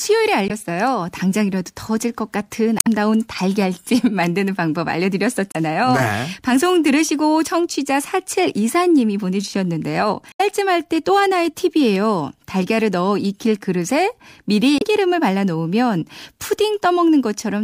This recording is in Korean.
수요일에 알려드렸어요. 당장이라도 더 질 것 같은 아름다운 달걀찜 만드는 방법 알려드렸었잖아요. 네. 방송 들으시고 청취자 4724님이 보내주셨는데요. 달걀찜 할 때 또 하나의 팁이에요. 달걀을 넣어 익힐 그릇에 미리 참기름을 발라놓으면 푸딩 떠먹는 것처럼